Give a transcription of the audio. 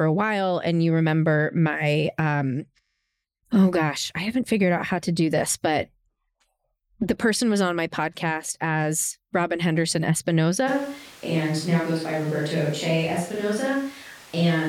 a while and you remember my, um, oh gosh, I haven't figured out how to do this, but the person was on my podcast as Robyn Henderson Espinoza and now goes by Roberto Che Espinoza. And